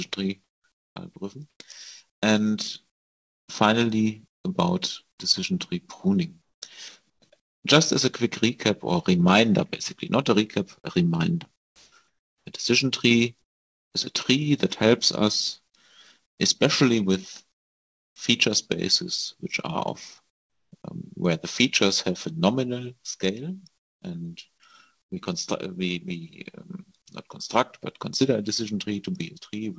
tree algorithm? And finally, about decision tree pruning just as a quick recap or reminder, basically, not a recap, a reminder. A decision tree is a tree that helps us, especially with feature spaces, which are of um, where the features have a nominal scale, and we construct, we, we um, not construct, but consider a decision tree to be a tree